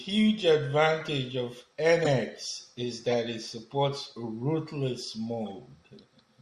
huge advantage of NX is that it supports "rootless" mode.